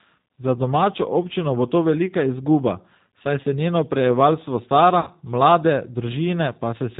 Za domačo občino bo to velika izguba, saj se njeno prebivalstvo stara, mlade družine pa se